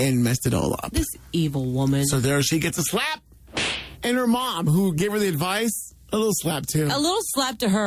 and messed it all up. This evil woman. So there she gets a slap, and her mom, who gave her the advice a little slap too. A little slap to her.